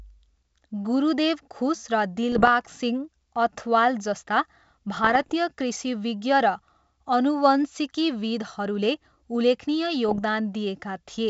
गुरदेव खुस र दिलबाग सिंह अथवाल जस्ता भारतीय कृषिविज्ञ र आनुवंशिकीविद्हरूले उल्लेखनीय योगदान दिएका थिए।